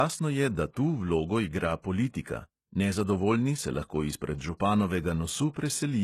Jasno je, da tu vlogo igra politika: nezadovoljni se lahko izpred županovega nosu preselijo